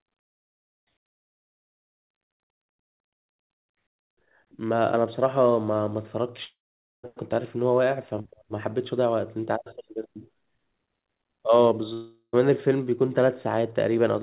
ما انا بصراحه ما ما اتفرجتش كنت عارف ان هو واقع فما حبيتش اضيع وقت انت عارف اه بالظبط وكمان الفيلم بيكون ثلاث ساعات تقريبا او